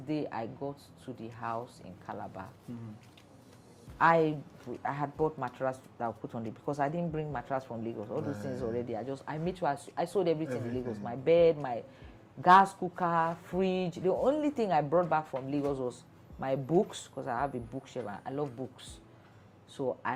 day I got to the house in Calabar. Mm -hmm. I, I had bought mattress that I put on it because I didn't bring mattress from Lagos. All those things already. I just, I made sure I, I sold everything, everything in Lagos. My bed, my gas cooker, fridge. The only thing I brought back from Lagos was my books because I have a bookshelf. I love books. So and